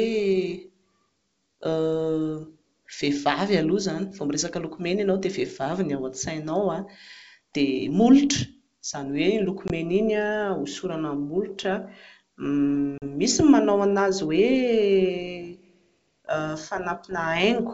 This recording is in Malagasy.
vehivavy aloha izany, vao miresaka loko mena ianao dia vehivavy no ao an-tsainao, dia molotra, izany hoe iny lokomena iny hosorana amin'ny molotra, misy ny manao an'azy hoe fanampina haingo,